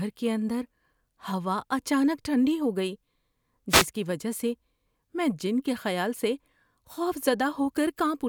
گھر کے اندر ہوا اچانک ٹھنڈی ہو گئی، جس کی وجہ سے میں جِن کے خیال سے خوف زدہ ہو کر کانپ